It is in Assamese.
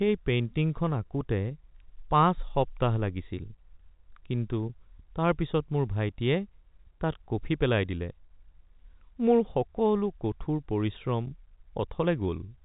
সেই পেইণ্টিংখন আঁকোতে ৫ সপ্তাহ লাগিছিল কিন্তু তাৰপিছত মোৰ ভাইটিয়ে তাত কফি পেলাই দিলে। মোৰ সকলো কঠোৰ পৰিশ্ৰম অথলে গ'ল।